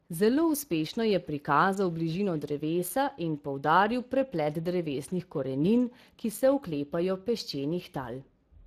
Zelo uspešno je prikazal bližino drevesa in poudaril preplet drevesnih korenin, ki se oklepajo peščenih tal.